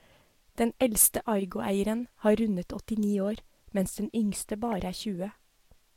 Den eldste Aygo-eieren har rundet åttini år, mens den yngste bare er tjue.